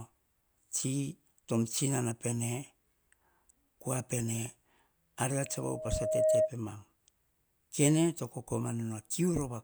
tsi tom tsinona pena, kua pene, ar via tsa va upas a tete pemam. Kene to kokomana nu a kiu rova